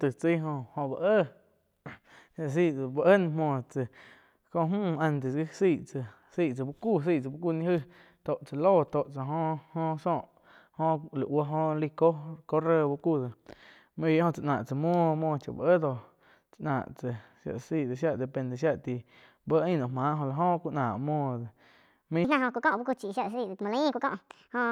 taig chaí jho-jho úh éh, éh zaih íh éh noh muoh tsáh có muh antes saíh tsáh, saíh tsáh uh ku ni gaig tó cha lo jóh sóh jo la buo, jo lai có réh uh ku de main yoih jo cháh náh tsá muoh. muoh chá uh éh dóh náh cha siah la saih, depende shia taih, buh ain noh máh áh jo ku nah muoh de main náh jo ku ko uh ku chííh shia la saig molain ku kóh jo,